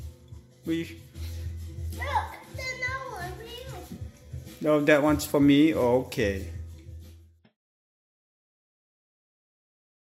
Will you? Look, no, that one's for me. Okay. Can I have a little cookies?